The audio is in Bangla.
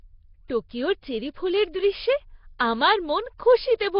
টোকিওর চেরি ফুলের দৃশ্যে আমার মন খুশিতে